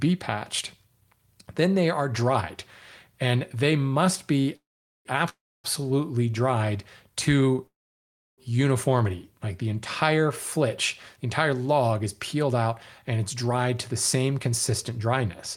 be patched. Then they are dried and they must be absolutely dried to uniformity. Like the entire flitch, the entire log is peeled out and it's dried to the same consistent dryness.